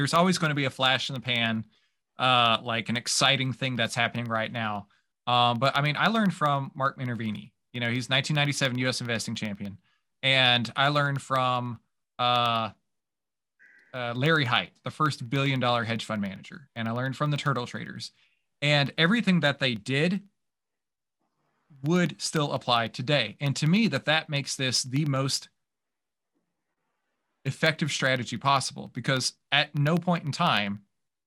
there's always going to be a flash in the pan uh, like an exciting thing that's happening right now um, but i mean i learned from mark minervini you know he's 1997 us investing champion and i learned from uh, uh, larry hite the first billion dollar hedge fund manager and i learned from the turtle traders and everything that they did would still apply today. And to me, that that makes this the most effective strategy possible because at no point in time